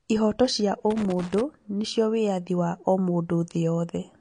Ihoto cia ũmũndũ nĩ cio wĩyathi wa o mũndũ thĩ yothe.